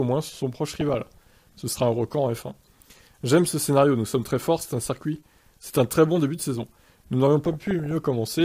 au moins sur son proche rival. Ce sera un record en F1. J'aime ce scénario, nous sommes très forts, c'est un circuit. C'est un très bon début de saison. Nous n'aurions pas pu mieux commencer,